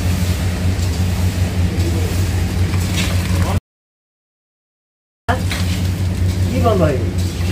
밥. p l